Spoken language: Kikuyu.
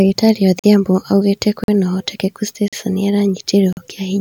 Dagĩtarĩ Odhiambo augĩte kwĩna ũhotekeku Stacy Nĩaranyitĩtwo kĩahinya